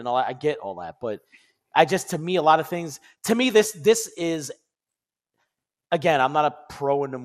and all that. I get all that, but I just to me a lot of things to me this this is again, I'm not a pro in the